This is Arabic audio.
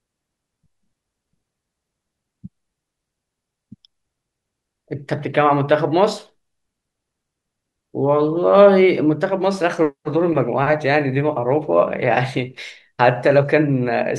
انت بتتكلم عن منتخب مصر والله منتخب مصر اخر دور المجموعات يعني دي معروفة يعني حتى لو كان